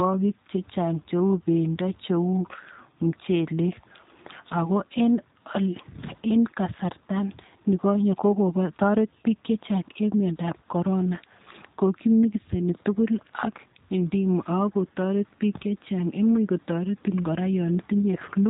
chechang cheu bendo cheu mchelek akoo en kasarta nikonye kokotoret biik chechang en miondab korona kokimikiseni tukul ak indimo ak kotoret biik chachang, imuch kotoretin kora yoon itinye flue